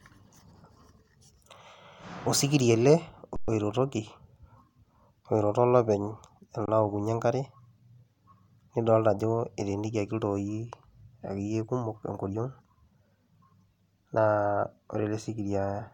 Osikiria eele oirotokiolopeny aalo aokunyie enkare, nidoolta aajo eteenikiaki iltooi kumok enkoriong'.Naa oore ele sirikiria